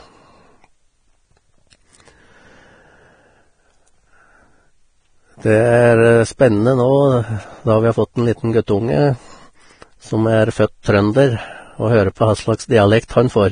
Det er spennende nå når vi har fått en liten guttunge som er født trønder, å høre på hva slags dialekt han får.